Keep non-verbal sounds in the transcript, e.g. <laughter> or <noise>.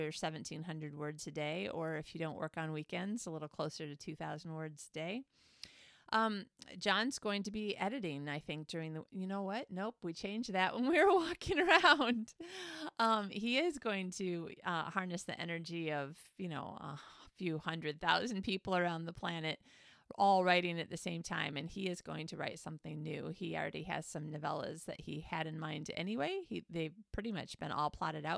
1,700 words a day, or if you don't work on weekends, a little closer to 2,000 words a day. Um, John's going to be editing, I think, during the. You know what? Nope, we changed that when we were <laughs> walking around. <laughs> Um, he is going to uh, harness the energy of, you know, uh, few hundred thousand people around the planet all writing at the same time and he is going to write something new he already has some novellas that he had in mind anyway he, they've pretty much been all plotted out